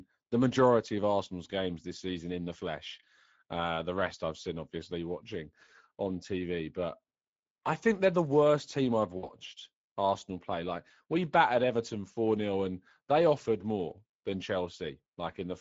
the majority of Arsenal's games this season in the flesh. Uh, the rest I've seen, obviously, watching on TV. But I think they're the worst team I've watched Arsenal play. Like, we battered Everton 4 0, and they offered more than Chelsea, like in the